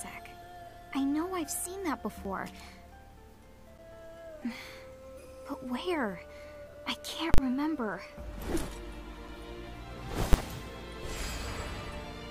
sec. I know I've seen that before. But where? I can't remember.